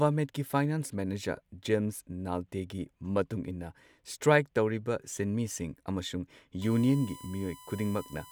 ꯅꯣꯚꯥꯃꯦꯗꯀꯤ finance manager James ꯅꯥꯜꯇꯦꯒꯤ ꯃꯇꯨꯡ ꯏꯟꯅ, ꯁ꯭ꯇ꯭ꯔꯥꯏꯛ ꯇꯧꯔꯤꯕ ꯁꯤꯟꯃꯤꯁꯤꯡ ꯑꯃꯁꯨꯡ ꯌꯨꯅꯤꯌꯟꯒꯤ ꯃꯤꯑꯣꯢ ꯈꯨꯗꯤꯡꯃꯛꯅ